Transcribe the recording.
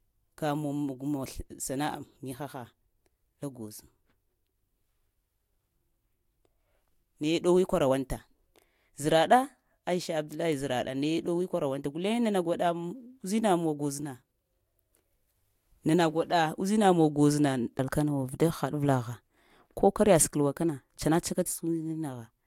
ka-mamagsla sana; mihaha la gwozo-naye ɗowee kwarawanta zrada, aisha abdullahi zrada, naye dowee kwarawani gulen nana gwaɗa uzinamuwa gwozna, nana gwaɗa uzinamuwa gwozna ɗakanawo vita ha haɗ avlagha ko karya sklwa kana tsanatska uzinagha